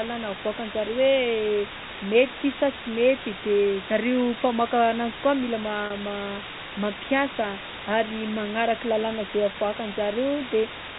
lalàna avoakan'jareo hoe mety ty sa sy mety, de zareo mpamoaka ananzy koa mila ma- ma- mampiasa. Ary magnaraka lalàna zay avoakan'jareo de